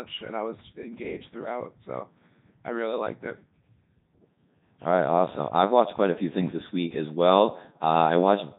much, and I was engaged throughout, so I really liked it. All right, awesome. I've watched quite a few things this week as well. Uh, I watched